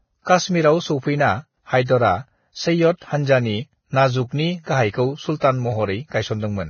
"काश्मीराव सौफैना, हैदरा सैय्यद हानजानि, नाज़ुकनि गाहायखौ सुल्तान महरै गायसनदोंमोन।"